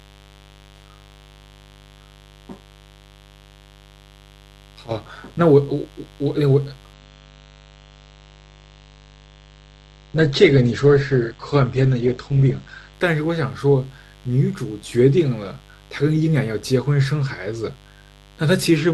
好，那我我我我那这个你说是科幻片的一个通病，但是我想说，女主决定了她跟鹰眼要结婚生孩子，那她其实